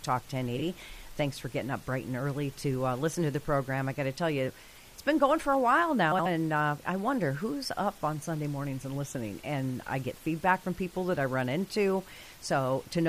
Talk 1080. Thanks for getting up bright and early to uh, listen to the program. I got to tell you, it's been going for a while now, and uh, I wonder who's up on Sunday mornings and listening. And I get feedback from people that I run into. So to